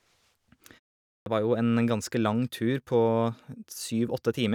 det var jo en ganske lang tur på t syv åtte timer.